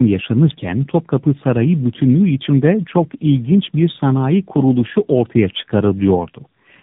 yaşanırken Topkapı Sarayı bütünlüğü içinde çok ilginç bir sanayi kuruluşu ortaya çıkarılıyordu.